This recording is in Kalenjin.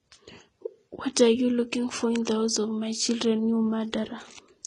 kenyo nyicheng ne eng kotap lakokchu inye panindet